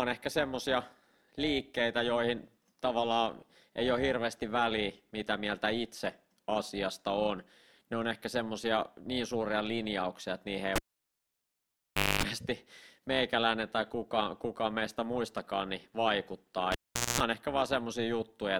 on ehkä semmoisia liikkeitä, joihin tavallaan ei ole hirveästi väliä, mitä mieltä itse asiasta on. Ne on ehkä semmoisia niin suuria linjauksia, että niihin ei hirveästi meikäläinen tai kukaan, kukaan meistä muistakaan niin vaikuttaa. on ehkä vaan semmoisia juttuja,